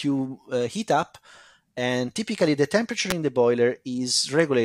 you uh, heat up and typically the temperature in the boiler is regulated